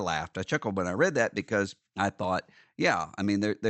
laughed. I chuckled when I read that because I thought, yeah, I mean, there,